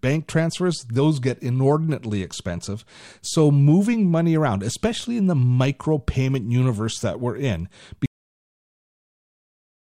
bank transfers, those get inordinately expensive. So moving money around, especially in the micro payment universe that we're in,